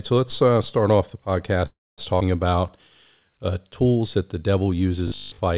So let's uh, start off the podcast talking about uh, tools that the devil uses to fight